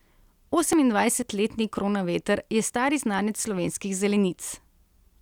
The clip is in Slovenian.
Osemindvajsetletni Kronaveter je stari znanec slovenskih zelenic.